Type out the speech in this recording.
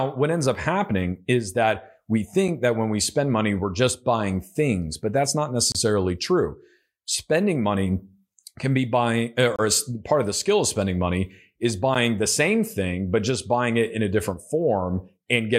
what ends up happening is that we think that when we spend money, we're just buying things, but that's not necessarily true. Spending money can be buying, uh, or part of the skill of spending money is buying the same thing, but just buying it in a different form and